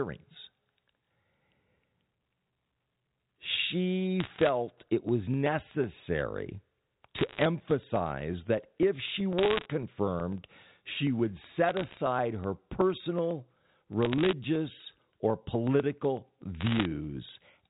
hearings, she felt it was necessary to emphasize that if she were confirmed, she would set aside her personal, religious, or political views,